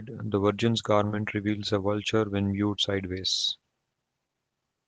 the Virgin's garment reveals a vulture when viewed sideways.